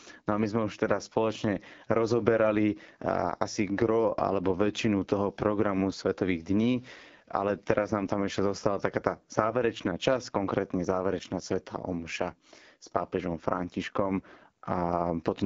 No a my sme už teda spoločne rozoberali asi gro alebo väčšinu toho programu svetových dní ale teraz nám tam ešte zostala taká tá záverečná časť, konkrétne záverečná sveta Omša s pápežom Františkom a potom